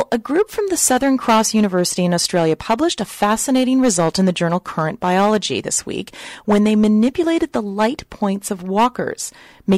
a group from the Southern Cross University in Australia published a fascinating result in the journal Current Biology this week when they manipulated the light points of walkers,